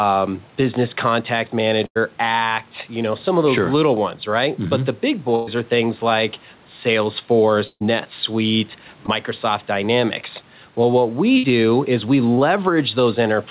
um, business contact manager, ACT, you know, some of those sure. little ones, right? Mm-hmm. But the big boys are things like Salesforce, NetSuite, Microsoft Dynamics. Well, what we do is we leverage those enterprise